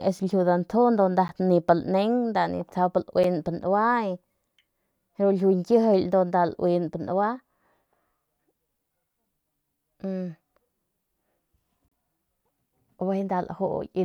baekiau